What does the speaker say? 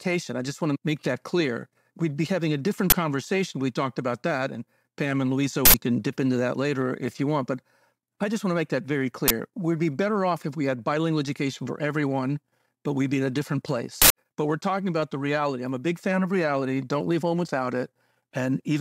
education. I just want to make that clear. We'd be having a different conversation. We talked about that, and Pam and Louisa, we can dip into that later if you want. But I just want to make that very clear. We'd be better off if we had bilingual education for everyone, but we'd be in a different place but we're talking about the reality. I'm a big fan of reality. Don't leave home without it. And even